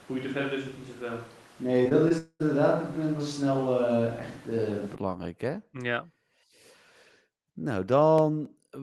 boeide verder dus ook niet zoveel. Nee, dan is inderdaad ook minder snel echt belangrijk, hè? Ja. Nou, dan